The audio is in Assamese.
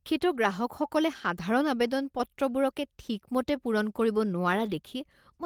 শিক্ষিত গ্ৰাহকসকলে সাধাৰণ আৱেদন পত্ৰবোৰকে ঠিকমতে পূৰণ কৰিব নোৱাৰা দেখি